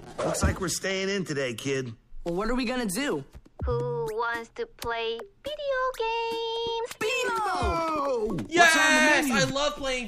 Looks like we're staying in today, kid. Well, what are we gonna do? Who wants to play video games? BMO! Yes! I love playing